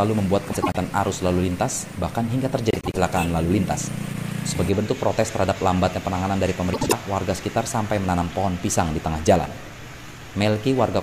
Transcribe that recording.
selalu membuat kemacetan arus lalu lintas, bahkan hingga terjadi kecelakaan lalu lintas. Sebagai bentuk protes terhadap lambatnya penanganan dari pemerintah, warga sekitar sampai menanam pohon pisang di tengah jalan. Melki, warga